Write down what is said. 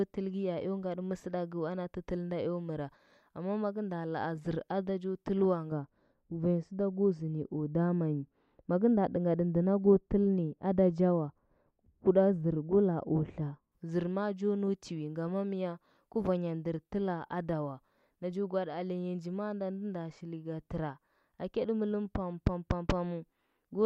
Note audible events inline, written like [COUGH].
tɚ gɚea eo ngaɗɚ mɚsɚdagu ana tɚtɚl nda eo mɚra amma magɚ nda laa zɚr ada jo tɚl wa nga vanya sɚɗogo zɚndi o damanyi magɚ nda ɗɚanghaɗi ndɚnda go tɚlni adaja wa huɗa zɚr go la otla. zɚr ma jo nau tiwi gama miya guvanya ndɚr tɚla aɗawa najo gwaaɗi alenya nji ma ndandɚ nda shili ga tɚra a weɗɚ mɚlɚm pam pam [NOISE] pamu, go